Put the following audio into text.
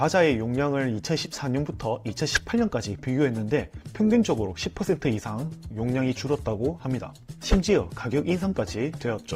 과자의 용량을 2014년부터 2018년까지 비교했는데 평균적으로 10% 이상 용량이 줄었다고 합니다. 심지어 가격 인상까지 되었죠.